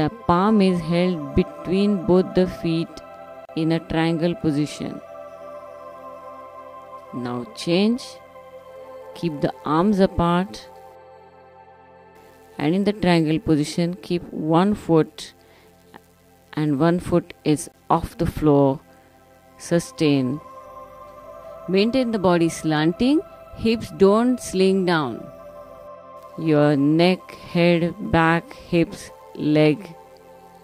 palm is held between both the feet in a triangle position. Now change. Keep the arms apart and in the triangle position keep one foot and one foot is off the floor sustain maintain the body slanting hips don't sling down your neck head back hips leg